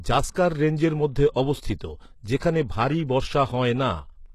জাসকার রেঞ্জের মধ্যে অবস্থিত, যেখানে ভারী বর্ষা হয় না।